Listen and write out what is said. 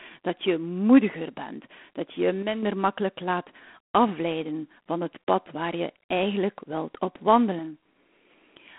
dat je moediger bent, dat je je minder makkelijk laat afleiden van het pad waar je eigenlijk wilt op wandelen